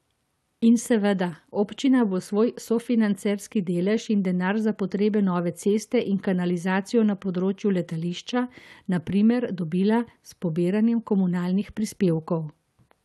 In seveda, občina bo svoj sofinancerski delež in denar za potrebne nove ceste in kanalizacijo na področju letališča, na primer, dobila s pobiranjem komunalnih prispevkov.